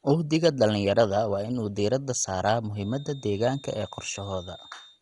Uhdhigga dhalinyarada waa in uu diiradda saaraa muhiimada deegaanka ee qorshahooda.